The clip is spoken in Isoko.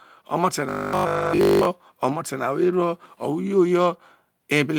omo za we̱ eru o̱ omote na wo eruo̱ o̱ wo eyoyo o̱ abi